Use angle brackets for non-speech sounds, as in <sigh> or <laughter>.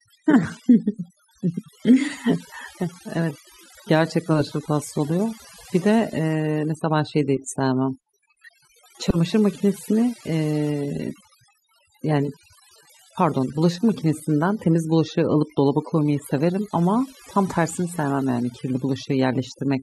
<laughs> Evet. Gerçekten aşırı tatsız oluyor. Bir de eee, mesela ben şey de hiç sevmem. Çamaşır makinesini eee, yani pardon bulaşık makinesinden temiz bulaşığı alıp dolaba koymayı severim ama tam tersini sevmem yani kirli bulaşığı yerleştirmekten